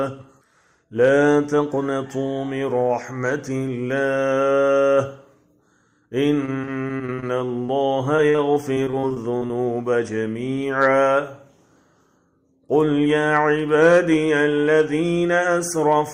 لَا تَقْنَطُوا مِنْ رَحْمَةِ اللَّهِ إِنَّ اللَّهَ يَغْفِرُ الذُّنُوبَ جَمِيعًا قُلْ يَا عِبَادِيَ الَّذِينَ أَسْرَفُوا